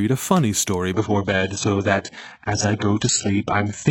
read a funny story before bed so that as I go to sleep I'm thinking